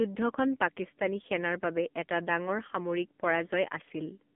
যুদ্ধখন পাকিস্তানী সেনাৰ বাবে এটা ডাঙৰ সামৰিক পৰাজয় আছিল।